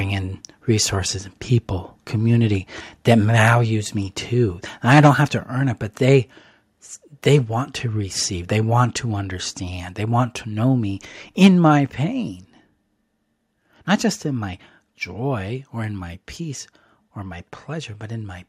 bring in resources and people, community that values me too. I don't have to earn it, but they they want to receive, they want to understand, they want to know me in my pain. Not just in my joy or in my peace or my pleasure, but in my